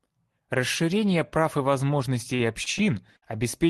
Расширение прав и возможностей общин обеспечивает